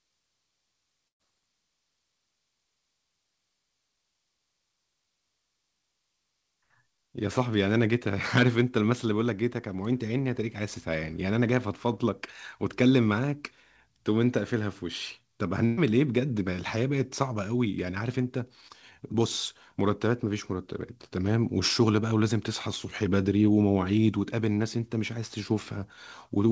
يا صاحبي يعني انا جيت عارف انت المثل اللي بيقول لك جيتك يا معين تعيني هتريك عايز تتعين يعني انا جاي افضفضلك واتكلم معاك تقوم انت قافلها في وشي طب هنعمل ايه بجد بقى الحياة بقت صعبة قوي يعني عارف انت بص مرتبات مفيش مرتبات تمام والشغل بقى ولازم تصحى الصبح بدري ومواعيد وتقابل ناس انت مش عايز تشوفها